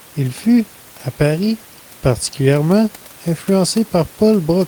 Il fut, à Paris, particulièrement influencé par Paul